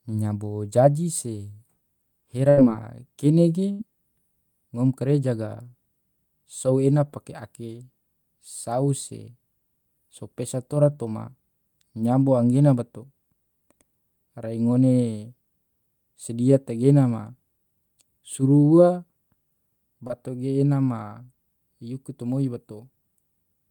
nyabo jaji se hera ma kene ge ngom kere jaga sou ena pake ake sahu se so pesa tora toma nyabo anggena bato, rai ngone sodia tegena ma, suruu ua bato gee ne maha yuku tomoi bato.